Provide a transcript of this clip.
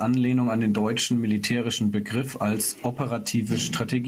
Anlehnung an den deutschen militärischen Begriff als „"operative Strategie"“